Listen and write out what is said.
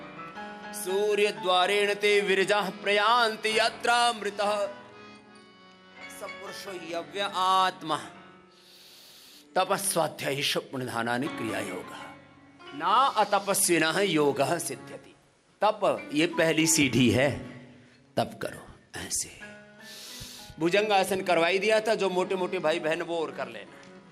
सूर्य सूर्यद्वारेण ते विरजाः प्रयान्ति मृत सपुरुषो यव्य आत्मा तपस्वाध्याय तपस्वाध्यायेष पुण्यधानानि क्रियायोगः न अतपस्विनः योगः सिद्ध्यति तप ये पहली सीढ़ी है तप करो ऐसे भुजंग आसन करवाई दिया था जो मोटे मोटे भाई बहन वो और कर लेना